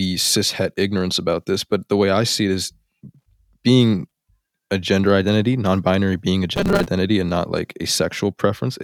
cishet ignorance about this, but the way I see it is being a gender identity, non-binary being a gender identity and not like a sexual preference,